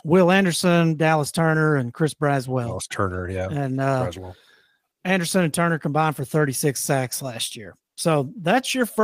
Will Anderson, Dallas Turner, and Chris Braswell. Dallas Turner, yeah. And uh, Braswell. Anderson and Turner combined for 36 sacks last year. So that's your